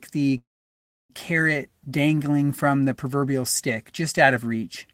the carrot dangling from the proverbial stick, just out of reach.